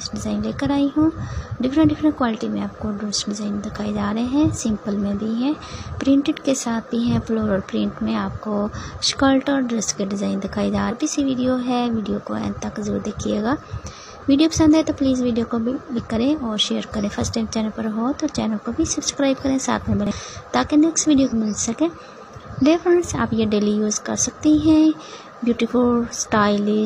design लेकर आई हूँ डिफरेंट डिफरेंट क्वालिटी में आपको ड्रेस डिज़ाइन दिखाए जा रहे हैं सिंपल में भी है प्रिंटेड के साथ भी हैं फ्लोरल प्रिंट में आपको स्कर्ट और ड्रेस के डिज़ाइन दिखाए जा छोटी सी वीडियो है वीडियो को एंड तक ज़रूर देखिएगा वीडियो पसंद है तो प्लीज़ वीडियो को भी लाइक करें और शेयर करें फर्स्ट टाइम चैनल पर हो तो चैनल को भी सब्सक्राइब करें साथ में बेल ताकि नेक्स्ट वीडियो मिल सके डे फ्रेंड्स आप ये डेली यूज़ कर सकती हैं ब्यूटीफुल स्टाइलिश